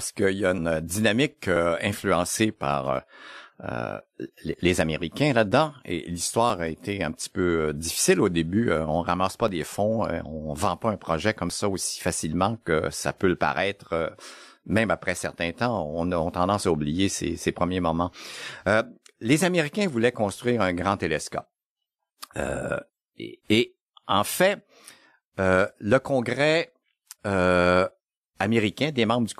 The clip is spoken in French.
qu'il y a une dynamique euh, influencée par euh, euh, les, Américains là-dedans. Et l'histoire a été un petit peu difficile au début. on ramasse pas des fonds, on vend pas un projet comme ça aussi facilement que ça peut le paraître. même après certains temps, on a tendance à oublier ces, ces premiers moments les Américains voulaient construire un grand télescope. Euh, et, en fait, euh, le Congrès euh, américain, des membres du